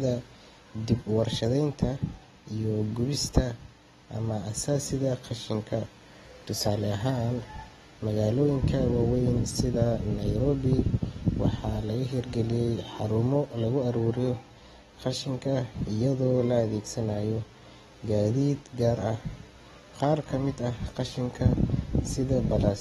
dib-u-warshadaynta iyo gubista ama aasidda qashinka. Tusaale ahaan, magaalooyinka waaweyn sida Nairobi waxaa laga hirgaliyay xarumo lagu aruuriyo qashinka iyadoo la adeegsanayo gaadiid gaar ah. Qaar ka mid ah qashinka sida